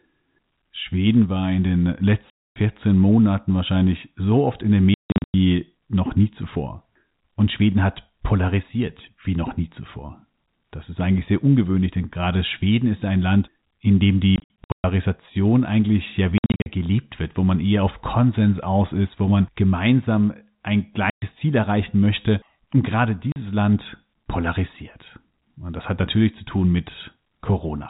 Schweden war in den letzten 14 Monaten wahrscheinlich so oft in den Medien wie noch nie zuvor. Und Schweden hat polarisiert wie noch nie zuvor. Das ist eigentlich sehr ungewöhnlich, denn gerade Schweden ist ein Land, in dem die Polarisation eigentlich ja weniger gelebt wird, wo man eher auf Konsens aus ist, wo man gemeinsam ein gleiches Ziel erreichen möchte und gerade dieses Land polarisiert. Und das hat natürlich zu tun mit Corona.